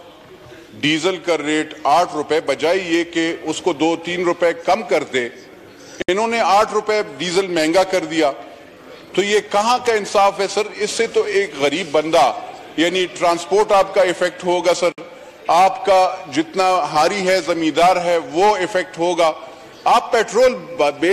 diesel का rate आठ रुपए बजाय ये कि उसको दो तीन रुपए कम कर दे इन्होंने आठ रुपए डीज़ल महंगा कर दिया तो ये कहाँ का इंसाफ है सर इससे तो एक गरीब बंदा यानी ट्रांसपोर्ट आपका इफ़ेक्ट होगा सर आपका जितना हारी है ज़मींदार है वो इफ़ेक्ट होगा आप पेट्रोल